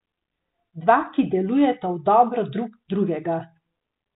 Dva, ki delujeta v dobro drug drugega.